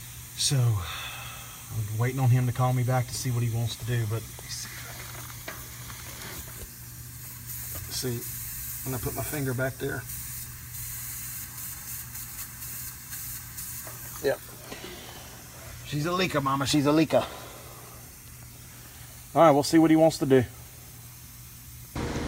so I'm waiting on him to call me back to see what he wants to do but see when I put my finger back there yep she's a leaker mama she's a leaker all right we'll see what he wants to do